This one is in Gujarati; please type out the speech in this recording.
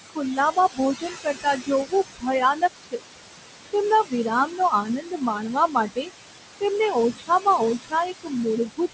ખુલ્લામાં ભોજન કરતા જોવું ભયાનક છે. તેમના વિરામનો આનંદ માણવા માટે તેમને ઓછામાં ઓછા એક મૂળભૂત